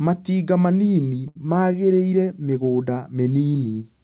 Matinga manini maagĩrĩire mĩgũnda mĩnini.